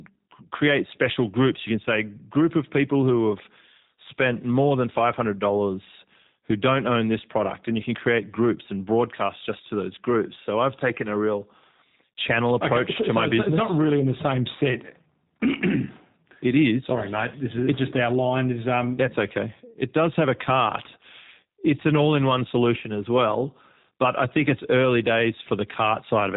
create special groups. You can say group of people who have spent more than five hundred dollars who don't own this product, and you can create groups and broadcast just to those groups. So I've taken a real channel approach okay, so, to my so, business. So it's not really in the same set. it is. Sorry, mate. This is it, just our line is. Um, that's okay. It does have a cart. It's an all in one solution as well. But I think it's early days for the cart side of it.